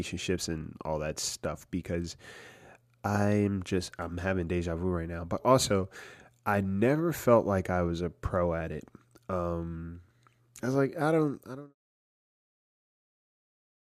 relationships and all that stuff because I'm just I'm having deja vu right now. But also, I never felt like I was a pro at it. Um, I was like, I don't I don't know if I have enough experience to talk on this. I don't